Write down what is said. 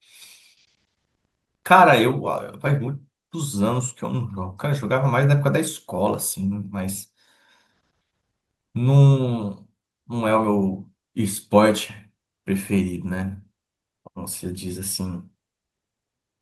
Cara, eu ah, faz muitos anos que eu não jogo. Cara, eu jogava mais na época da escola, assim, mas não, não é o meu esporte preferido, né? Como se diz assim.